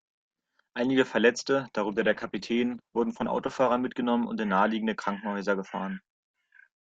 Einige Verletzte, darunter der Kapitän, wurden von Autofahrern mitgenommen und in naheliegende Krankenhäuser gefahren.